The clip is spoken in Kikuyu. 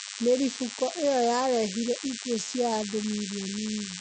Mĩrifũko iyo yarehire ĩkuũ cia andũ milioni nyingĩ